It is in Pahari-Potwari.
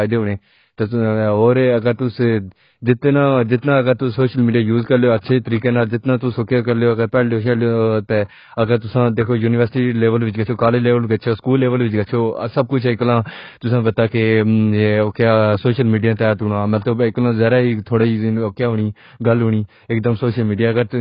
تساں سوشل میڈیا نوں سوچ سمجھ کے استعمال کرو، پڑھو لکھو، یونیورسٹی ہو یا کالج، سکول ہو یا گھر، ہر جگہ ایہہ کم آندا اے۔ سوشل میڈیا دا مطلب ایہہ نیں کہ ہر چھوٹی وڈی گل فوراً پھیل جاندی